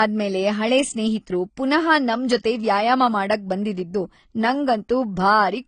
ಹಳೇ ಸ್ನೇಹಿತ್ರು ಪುನಃ ನಮ್ ಜೊತೆ ವ್ಯಾಯಾಮ ಮಾಡಕ್ ಬಂದಿದ್ದಿದ್ದು ನಂಗಂತೂ ಭಾರೀ